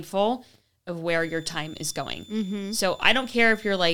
mindful of where your time is going. Mm-hmm. So I don't care if you're like